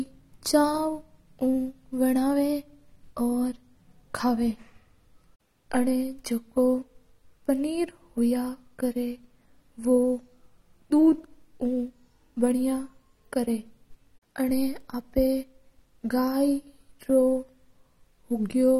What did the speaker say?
चावे उ काय कर ह। आना पनीर हवा जको दूध उ फक़द ना बन या कर आना पनीर हवा जको काय ह